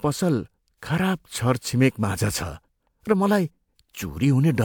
पसल खराब छरछिमेकमाझ छ र मलाई चोरी हुने